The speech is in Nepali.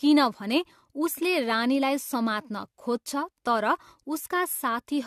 किनभने उसले रानीलाई समात्न खोज्छ तर उसका साथीहरू